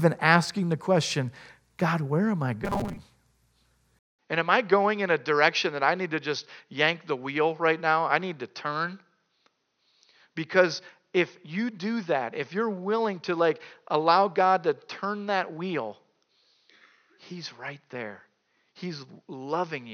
even asking the question, God, where am I going? And am I going in a direction that I need to just yank the wheel right now? I need to turn? Because if you do that, if you're willing to like allow God to turn that wheel, He's right there. He's loving